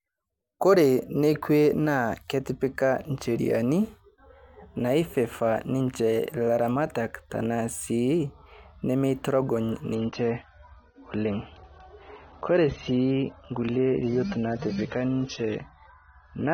Kore nekwe naa ketipika nsheriani naifeva ninche laramatak tanasi nemetorongony ninche oleng, koresii nkule riot natipika ninche